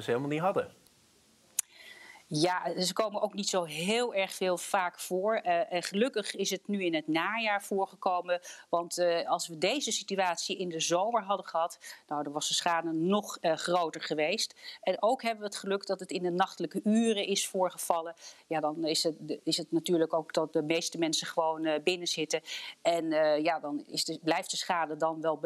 ze helemaal niet hadden. Ja, ze komen ook niet zo heel erg veel vaak voor. Eh, en gelukkig is het nu in het najaar voorgekomen. Want eh, als we deze situatie in de zomer hadden gehad, nou, dan was de schade nog eh, groter geweest. En ook hebben we het geluk dat het in de nachtelijke uren is voorgevallen. Ja, dan is het, is het natuurlijk ook dat de meeste mensen gewoon binnen zitten. En ja, dan is de, blijft de schade dan wel